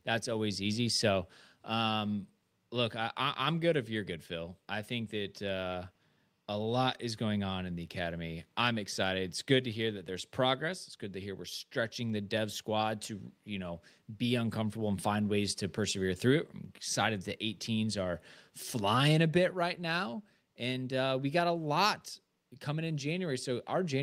that's always easy. So, um, look, I, am good if you're good, Phil. I think that. Uh, a lot is going on in the academy. I'm excited. It's good to hear that there's progress. It's good to hear we're stretching the dev squad to, you know, be uncomfortable and find ways to persevere through it. I'm excited the 18s are flying a bit right now. And uh, we got a lot coming in January. So our January